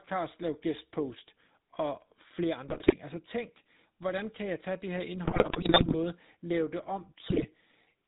podcast, lave guestpost og flere andre ting. Altså tænk, hvordan kan jeg tage det her indhold og på en eller anden måde lave det om til